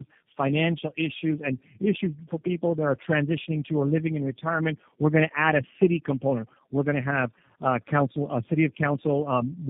financial issues, and issues for people that are transitioning to or living in retirement. We're going to add a city component. We're going to have uh, council, a city of council, um,